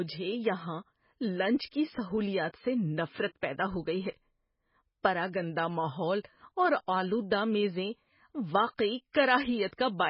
مجھے یہاں لنچ کی سہولیات سے نفرت پیدا ہو گئی ہے – پراگندہ ماحول اور آلودہ میزیں واقعی کراہیت کا